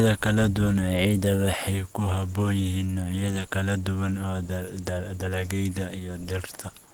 kala duwan ee ciidda waxay ku habboon yihiin noocyada kala duwan ee dalagyada iyo dhirta.